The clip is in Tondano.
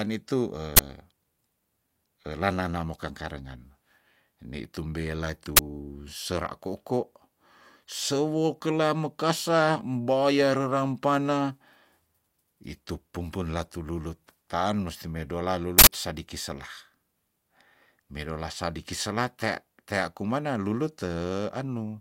itu elana namo kangkarengan ndi tumbela tu sera koko sewo kela mekasa mboya rerampana itu pumpun latu lulut taan musti medola lulut sadiki sela medola sadiki sela tea tea kuman na lulut anu